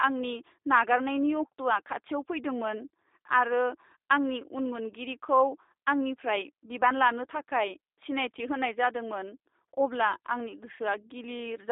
आंनि नागारनायनि अक्ट'आ खाथियाव फैदोंमोन आरो आंनि उनमोनगिरिखौ आंनिफ्राय बिबान लानो थाखाय सिनायथि होनाय जादोंमोन अब्ला आंनि गोसोआ गिलिर